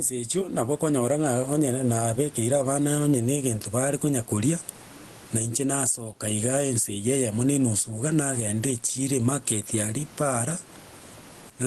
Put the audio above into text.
echio nabo okonyora ng'a onye nabekeire abana onye na egento bare konya koria, na inche nasoka iga ensa eye eyomo na enusu iga, nagenda echiro emarket aria paara,